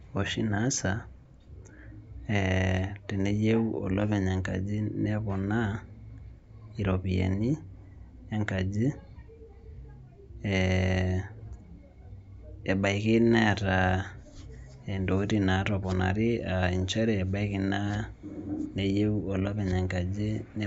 oshi naasa teneyieu olopeny' enkaji neponaa iropiyiani enkaji ee ebaiki neeta ntokitin naatoponari aa nchere ebaiki neyieu olopeny enkaji